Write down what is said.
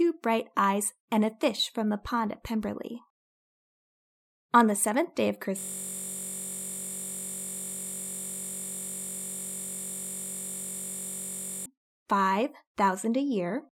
bright eyes, and a fish from the pond at Pemberley. On the seventh day of Christmas, five thousand a year,